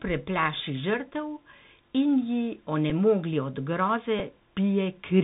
preplaši žrtev in ji, onemogli od groze, pije kri.